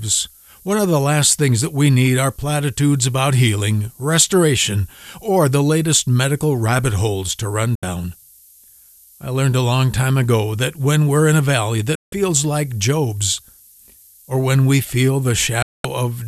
one of the last things that we need are platitudes about healing, restoration, or the latest medical rabbit holes to run down. I learned a long time ago that when we're in a valley that feels like Job's, or when we feel the shadow of